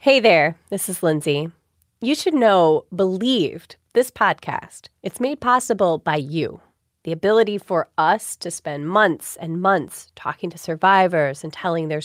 Hey there, this is Lindsay. You should know Believed, this podcast. It's made possible by you the ability for us to spend months and months talking to survivors and telling their